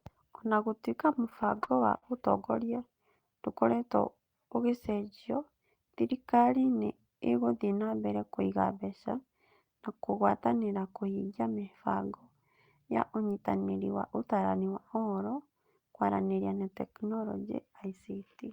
O na gũtuĩka mũbango wa ũtongoria ndũkoretwo ũgĩcenjio, thirikari nĩ ĩgũthiĩ na mbere kũiga mbeca na kũgwatanĩra kũhingia mĩbango ya ũnyitanĩri wa Ũtaarani wa Ũhoro, Kwaranĩria na Teknoroji (ICT).